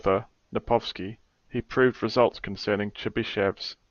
Knapowski he proved results concerning Chebyshev's